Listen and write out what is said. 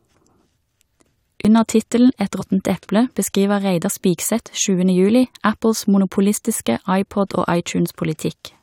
Under tittelen "Et råttent eple" beskriver Reidar Spigseth 7. juli Apples monopolistiske iPod- og iTunes-politikk.